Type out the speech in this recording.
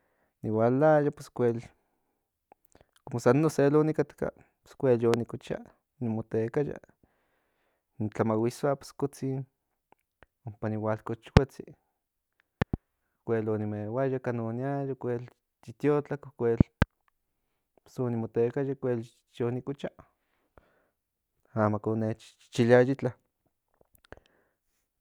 ni hualaya okuel san nosel onikatka okuel yo ni cochia o ni mo tekaya ni tlamahuisoa kotzin ompa ni hual cochhuetsi o ni mehuaya kana oniaya okuel yi tiotlak okuel o ni motekaya okuel yo ni cochia amaka o nech iliaya itla